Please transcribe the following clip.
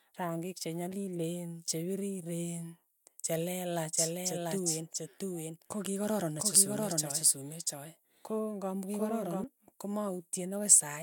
rangik che nyalileen, che pirireen, che lelaach, che tueen, kokikararan ochei sumek choe, ko ng'amu kikororon, komautyen akoi sai,